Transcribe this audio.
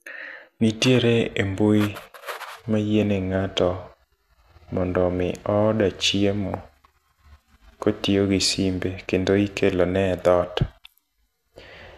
Nitiere e mbui mayiene ng'ato mondo mi order chiemo kotiyo gi simbe kendo ikelo ne e dhoot.